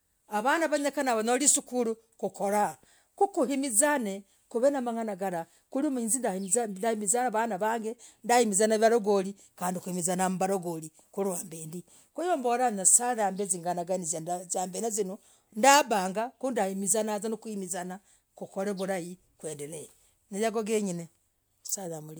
Havanaah. havoo. neewanyolee. sukuluukukolah. Kukwimizanee. kuvenamang'anagaraa. kurihizii. mbambizia, vanaa vagee. ndambizia. navaragoli. nakumbizia navagoli kwambendii. kwiyombolah! Nye'sa hambe zinganaganii! Zambenazoo. hii. zakwimbizana, kukor vurahi. agoogen nye'sa harindee.